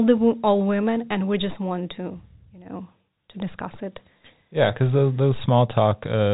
the wo- all women and we just want to you know to discuss it yeah, because those, those small talk